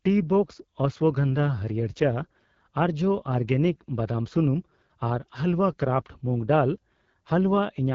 Teabox ashwagandha ᱦᱟᱹᱲᱭᱟᱹᱨ ᱪᱟ, ᱟᱨᱡᱚ ᱚᱨᱜᱮᱱᱤᱠ ᱵᱟᱫᱟᱢ ᱥᱩᱱᱩᱢ, ᱟᱨ ᱦᱟᱞᱣᱟ ᱠᱨᱟᱯᱷᱴ ᱢᱩᱜ ᱰᱟᱞ ᱦᱟᱞᱣᱟ ᱤᱧᱟᱜ